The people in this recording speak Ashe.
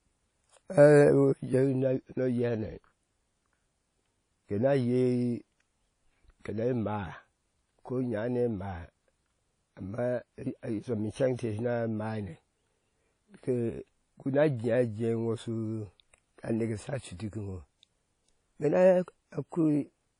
ime shi nu oye ha ne iyea ke na yea ke ne maa ko inya ane maa aamma so me i cen inte shena na maa ne na jea jea ŋo a neke sha shu tik iŋo me na koi